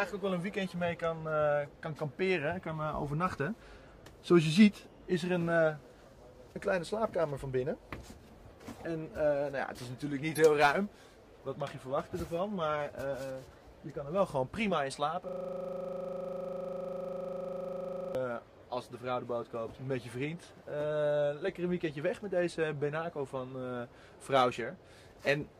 eigenlijk wel een weekendje mee kan, kan kamperen, kan overnachten. Zoals je ziet is er een een kleine slaapkamer van binnen. En eh, nou ja, het is natuurlijk niet heel ruim. Wat mag je verwachten ervan? Maar eh, je kan er wel gewoon prima in slapen. als de vrouw de boot koopt, met je vriend. Uh, lekker een weekendje weg met deze Benaco van uh, Frauscher. En